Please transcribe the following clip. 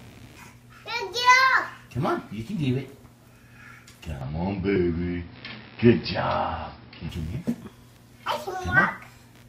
Come on, you can do it. Come on, baby. Good job. Can you come here? I come walk.